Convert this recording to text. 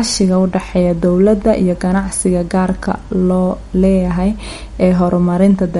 iskaashiga u dhexeeya dawladda iyo ganacsiga gaarka loo leeyahay ee horumarinta